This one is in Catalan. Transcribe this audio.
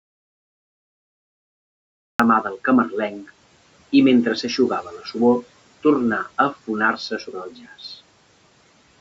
la mà del camarlenc; i mentre s'eixugava la suor, tornà a afonar-se sobre el jaç.